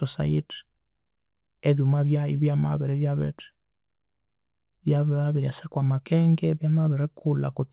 yithi, ebyuma byayu byamabiribya bithi, yabya byabiryasaku amakenge byamabirikulha